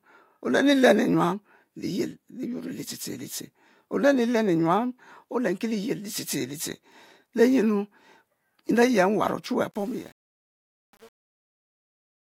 olenu lenu nyua liyel liyuoro liste ste liste olenu’ lenu nyuam olenki liyel liste ste ste liste, lenyenu? nyen ayi nwan ochuwue apomoye, arue we ofe'fe